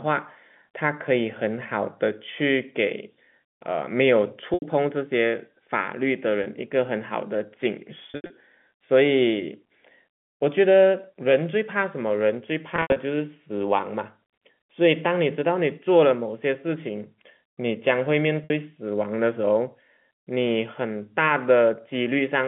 话，它可以很好的去给呃没有触碰这些法律的人一个很好的警示，所以我觉得人最怕什么？人最怕的就是死亡嘛。所以当你知道你做了某些事情，你将会面对死亡的时候，你很大的几率上